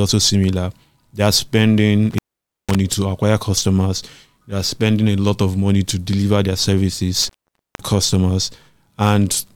also similar. They are spending money to acquire customers. They are spending a lot of money to deliver their services customers, and